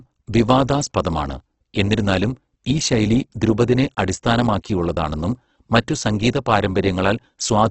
വിവാദാസ്പദമാണ്, എന്നിരുന്നാലും ഈ ശൈലി ധ്രുപദിനെ അടിസ്ഥാനമാക്കിയുള്ളതാണെന്നും മറ്റ് സംഗീത പാരമ്പര്യങ്ങളാൽ